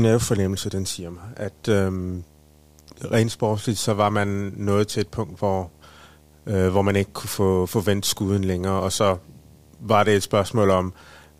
min fornemmelse den siger mig. At øhm, rent sportsligt, så var man nået til et punkt, hvor, øh, hvor man ikke kunne få, få vendt skuden længere, og så var det et spørgsmål om,